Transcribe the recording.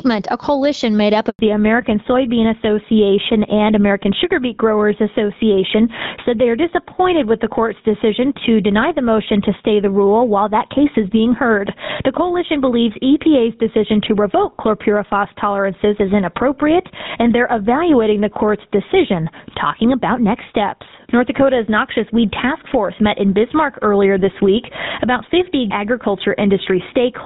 a coalition made up of the American Soybean Association and American Sugar Beet Growers Association said they are disappointed with the court's decision to deny the motion to stay the rule while that case is being heard. The coalition believes EPA's decision to revoke chlorpyrifos tolerances as inappropriate, and they're evaluating the court's decision, talking about next steps. North Dakota's Noxious Weed Task Force met in Bismarck earlier this week. About 50 agriculture industry stakeholders